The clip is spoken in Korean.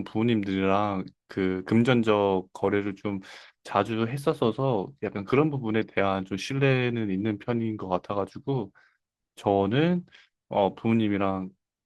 부모님들이랑 그 금전적 거래를 좀 자주 했었어서 약간 그런 부분에 대한 좀 신뢰는 있는 편인 것 같아가지고 저는 어, 부모님이랑